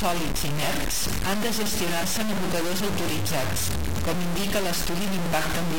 sòlids inerts han de gestionar-se en abocadors autoritzats, com indica l'estudi d'impacte